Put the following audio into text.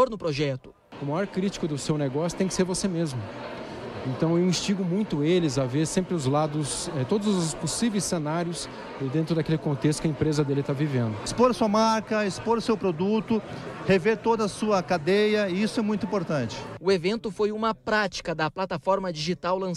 no projeto. O maior crítico do seu negócio tem que ser você mesmo. Então eu instigo muito eles a ver sempre os lados, eh, todos os possíveis cenários dentro daquele contexto que a empresa dele está vivendo. Expor sua marca, expor seu produto, rever toda a sua cadeia, isso é muito importante. O evento foi uma prática da plataforma digital